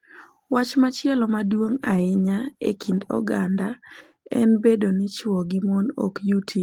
Wach machielo maduong’ ahinya e kind oganda en bedo ni chwo gi mon ok yuti